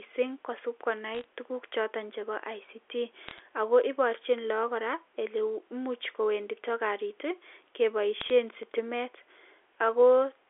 mising kosipkoni tuguk choto chebo ICT ako iporchin lauk kora ole imuch kowendiro karit kepoishen sitimet ako